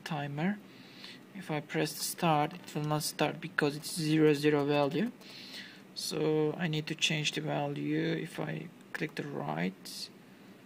timer if I press start it will not start because it's zero zero value so I need to change the value if I click the right